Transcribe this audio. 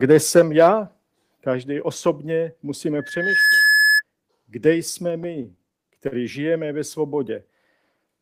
kde jsem já? Každý osobně musíme přemýšlet. Kde jsme my, kteří žijeme ve svobodě?